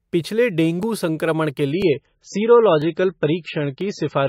पिछले डेंगू संक्रमण के लिए सीरोलॉजिकल परीक्षण की सिफारिश